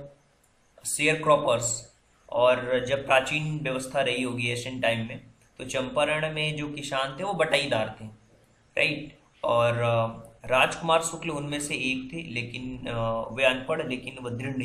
share croppers और जब प्राचीन व्यवस्था रही होगी एशियन टाइम में तो चंपारण में जो किसान थे वो बटाईदार थे राइट और राजकुमार शुक्ल उनमें से एक थे लेकिन वे अनपढ़ लेकिन वह दृढ़